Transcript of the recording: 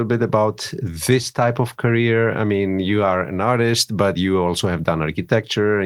bit about this type of career? I mean, you are an artist, but you also have done architecture